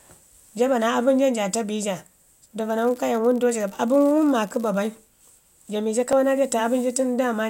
ja ba na abən jan ja ta bi ja. Davanangu kaya ndo jigaɓ abəngu ngum maakə ba bai, ja mi ja kama naa ja ta abən gu tən daama